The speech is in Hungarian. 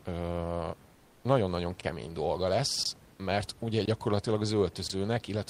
nagyon-nagyon kemény dolga lesz, mert ugye gyakorlatilag az öltözőnek, illetve